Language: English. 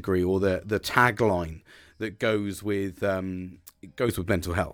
or the the tagline that goes with um, it goes with mental health.